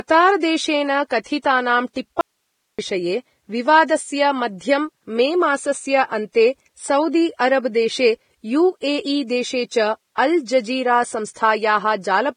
कतारदेशेन कथितानां टिप्पणीनां विषये विवादस्य मध्यं मे मासस्य अन्ते सऊदी अरब देशे यूएई देशे च अल जजीरा संस्थायाः